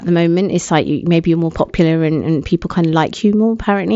the moment it's like you, maybe you're more popular and, and people kind of like you more apparently